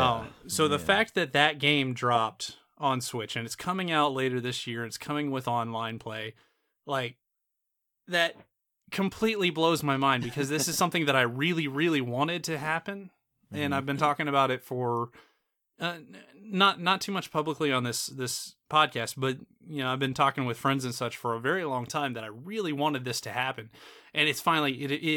um, so the fact that that game dropped on Switch, and it's coming out later this year. It's coming with online play, like that completely blows my mind because this is something that I really, really wanted to happen, mm-hmm. and I've been talking about it for uh, not not too much publicly on this this podcast, but you know I've been talking with friends and such for a very long time that I really wanted this to happen, and it's finally it, it